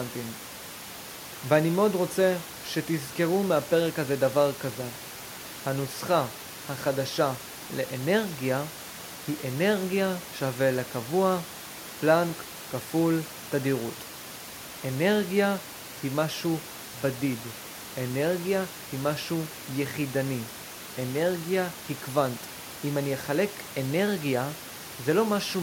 הקוונטים. ואני מאוד רוצה שתזכרו מהפרק הזה דבר כזה. הנוסחה החדשה לאנרגיה היא אנרגיה שווה לקבוע, פלנק כפול תדירות. אנרגיה היא משהו בדיד, אנרגיה היא משהו יחידני, אנרגיה היא קוונט. אם אני אחלק אנרגיה, זה לא משהו